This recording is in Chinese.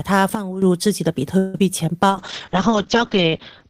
它放入自己的比特币钱包，然后交给